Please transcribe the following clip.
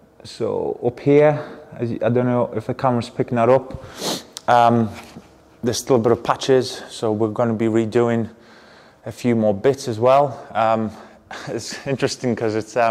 So up here, you, I don't know if the camera's picking that up. Um, there's still a bit of patches, so we're going to be redoing a few more bits as well. Um, it's interesting because it's um,